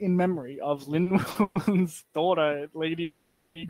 in memory of Llywelyn's daughter Lady